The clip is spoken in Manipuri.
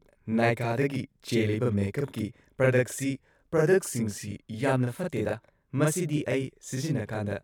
ꯅꯥꯏꯀꯥꯗꯒꯤ ꯆꯦꯜꯂꯤꯕ ꯃꯦꯀꯞꯀꯤ ꯄ꯭ꯔꯗꯛꯁꯤ ꯄ꯭ꯔꯗꯛꯁꯤꯡꯁꯤ ꯌꯥꯝꯅ ꯐꯠꯇꯦꯗ ꯃꯁꯤꯗꯤ ꯑꯩ ꯁꯤꯖꯤꯟꯅꯀꯥꯟꯗ